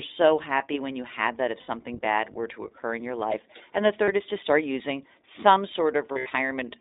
so happy when you have that if something bad were to occur in your life. And the third is to start using some sort of retirement